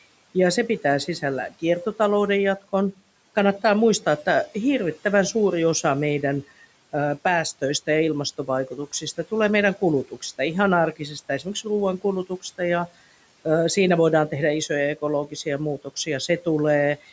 Ja se pitää sisällään kiertotalouden jatkon. Kannattaa muistaa, että hirvittävän suuri osa meidän päästöistä ja ilmastovaikutuksista tulee meidän kulutuksesta, ihan arkisesta, esimerkiksi ruoan kulutuksesta ja Siinä voidaan tehdä isoja ekologisia muutoksia. Se tulee